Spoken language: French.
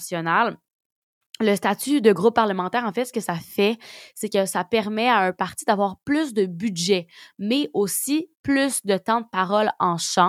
nationale. Le statut de groupe parlementaire, en fait, ce que ça fait, c'est que ça permet à un parti d'avoir plus de budget, mais aussi plus de temps de parole en chambre,